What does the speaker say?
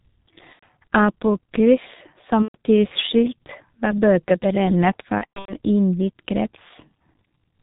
Apokryf , som betyr skjult, var bøker beregnet for en innvidd krets.